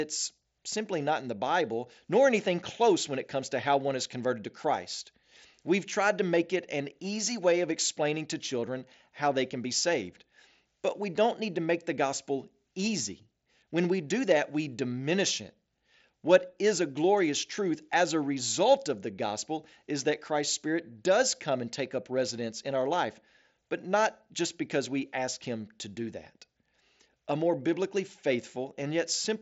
it's simply not in the Bible, nor anything close when it comes to how one is converted to Christ. We've tried to make it an easy way of explaining to children how they can be saved. But we don't need to make the gospel easy. When we do that, we diminish it. What is a glorious truth as a result of the gospel is that Christ's Spirit does come and take up residence in our life, but not just because we ask Him to do that. A more biblically faithful and yet simple